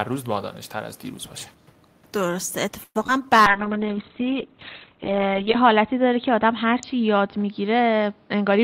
روز تر از دیروز باشه درسته اتفاقا برنامه نویسی یه حالتی داره که آدم هرچی یاد میگیره انگاری